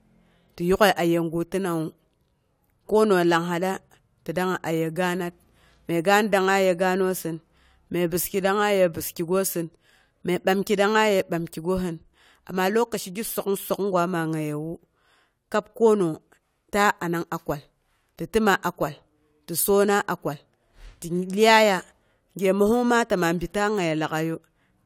ti yukəi a yegu tinawu, konooh langhata ti dangnga aye gaanat. məi gaan dangnga yegaanoosin məi bəski dangnga ye bəkigosin məi ɓamki dangnga yəi ɓam kigosin, ama lokaci gi sok'ung sok'ung gwa ma ngayewu, kab konooh ta anang a kwal, ti təoma a kwal, ti soona a kwal ti lyaiya, gye məosong ma ta ma bi ta ngaye lag'aiya